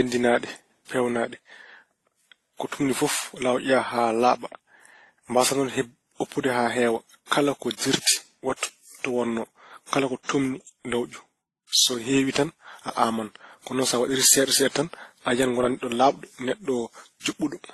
ndenndina ɗe, peewna ɗe. Ko tumni fof, laawƴa haa laaɓa. mbasaa noon oppude haa heewa. Kala ko dirti, waɗtu to wonnoo. Kala ko tumni, lawƴu. So heewi tan, a aaman. Ko noon sa waɗiniri seeɗa seeɗa tan, ha yiyan ngoɗa neɗɗo laaɓɗo, neɗɗo juɓɓuɗo.